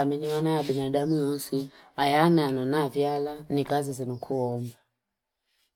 nanasasimiana binadamu wonsii ayanafe awa nikazili kuomba.